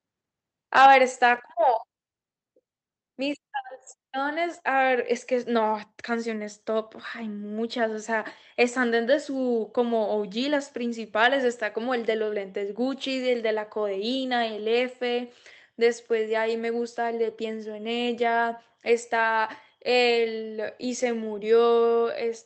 A ver, está como Mis canciones, a ver, es que no, canciones top, hay muchas, o sea, están desde su como OG, las principales, está como el de los lentes Gucci, el de la codeína, el F, después de ahí me gusta el de Pienso en ella, está el Y se murió, está